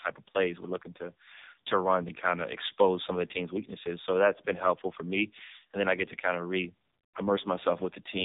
type of plays we're looking to to run to kind of expose some of the team's weaknesses. So that's been helpful for me. And then I get to kind of re immerse myself with the